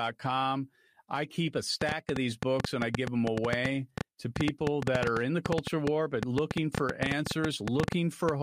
I keep a stack of these books and I give them away to people that are in the culture war, but looking for answers, looking for